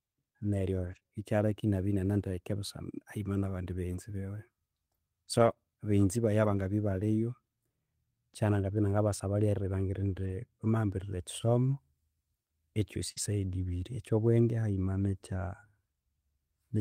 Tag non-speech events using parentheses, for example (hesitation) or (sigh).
neryo ekyalheka enabya enanendeke (hesitation) haghima na baghenzi biwe so baghenzi baghe abangabya ebalhiyu ekyanangabya enangabasaba ryerilhangira indi bamahambirira ekisomo ekyosi side ibiri ekyobwenge